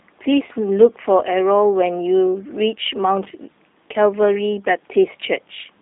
please look for Errol when you reach Mount Calvary Baptist Church